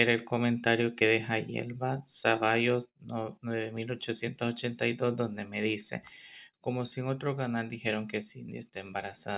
el comentario que deja Yelva Zaballos 9882 donde me dice, como si en otro canal dijeron que Cindy está embarazada